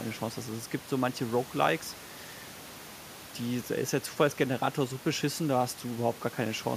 Chance hast. Also es gibt so manche Roguelikes, die ist der Zufallsgenerator so beschissen, da hast du überhaupt gar keine Chance,